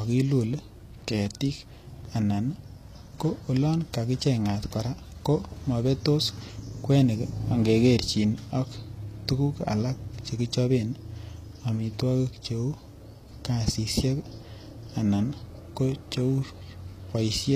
kokilul ketik anan ko olon kakicheng'at kora ko mobetos kwenik ang'e kerchin ak tukuk alak chekichoben amitwokik cheuu kasisyek anan ko cheuu boishet